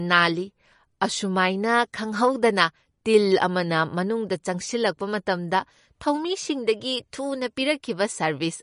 ꯅꯥꯟꯂꯤ, ꯑꯁꯨꯃꯥꯏꯅ ꯈꯪꯍꯧꯗꯅ ꯇꯤꯜ ꯑꯃꯅ ꯃꯅꯨꯡꯗ ꯆꯪꯁꯤꯜꯂꯛꯄ ꯃꯇꯝꯗ ꯊꯧꯃꯤꯁꯤꯡꯗꯒꯤ ꯊꯨꯅ ꯄꯤꯔꯛꯈꯤꯕ ꯁꯔꯕꯤꯁ